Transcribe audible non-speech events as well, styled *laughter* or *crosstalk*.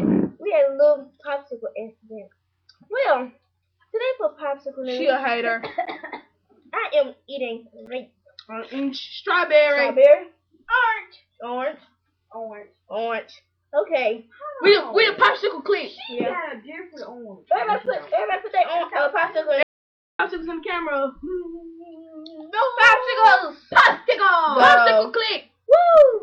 We had a little popsicle incident. Well, today for popsicle in? She a hater. *coughs* I am eating grape. I'm mm, eating strawberry. Strawberry. Orange. Orange. Orange. Orange. Okay. We the, we the popsicle clique. She yeah. got orange. Everybody put everybody put their own oh, uh, popsicle. popsicles in the camera. No popsicles. Popsicle. Popsicle clique.